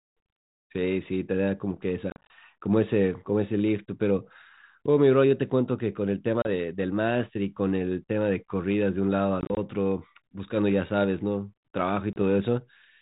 sí, sí, te da como que esa, como ese, como ese lift. Pero, oh, mi bro, yo te cuento que con el tema de, del máster y con el tema de corridas de un lado al otro, buscando, ya sabes, ¿no? Trabajo y todo eso.